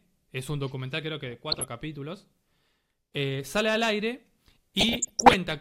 es un documental creo que de cuatro capítulos, eh, sale al aire y cuenta